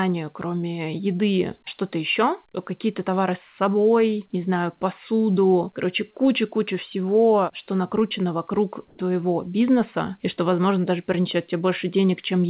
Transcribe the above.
кроме еды, что-то еще, какие-то товары с собой, не знаю, посуду, короче, куча-куча всего, что накручено вокруг твоего бизнеса и что, возможно, даже принесет тебе больше денег, чем